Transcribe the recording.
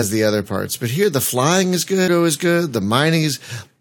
the other parts. But here the flying is good, cargo is good, the mining is